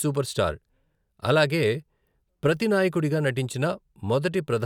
super star, అలాగే ప్రతినాయకుడిగా నటించిన మొదటి ప్రధాన